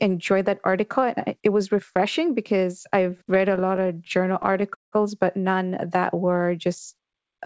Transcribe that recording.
enjoyed that article. It was refreshing because I've read a lot of journal articles, but none that were just